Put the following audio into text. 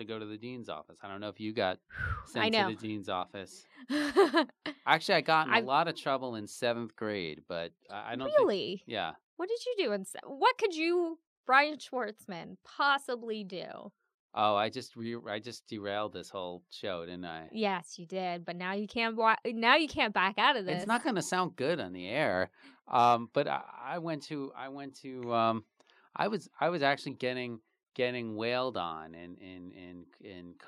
go to the dean's office. I don't know if you got sent to the dean's office. Actually, I got in I've... a lot of trouble in seventh grade, but I don't really. Think... yeah. What did you do in? Se- what could you, Brian Schwartzman, possibly do? Oh, I just re- I just derailed this whole show, didn't I? Yes, you did. But now you can't wa- now you can't back out of this. It's not going to sound good on the air. Um, but I, I went to I went to um, I was I was actually getting getting wailed on in in in in